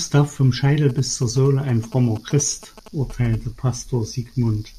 Gustav vom Scheitel bis zur Sohle ein frommer Christ, urteilte Pastor Sigmund.